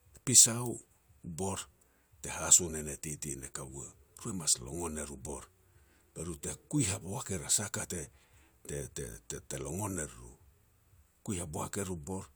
pisau u bor te haso ne ne titi ne kaua, ru mas longon er u bor, be ru te kui haboak er a sah a ka te-te-te-te-te longon e ruru, kui haboak er u bor,